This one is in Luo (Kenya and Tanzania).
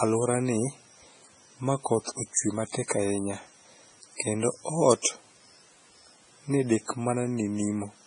alworani ma koth ochwe matek ahinya kendo ot ne dek mana ni nimo